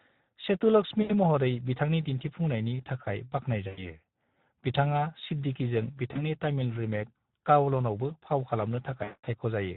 सेतुलक्ष्मी महरै बिथांनि दिन्थिफुंनायनि थाखाय बाख्नायजायो, बिथाङा सिद्दीकीजों बिथांनि तामिल रीमेक, कावलनआवबो फाव खालामनो थाखाय सायख'जायो।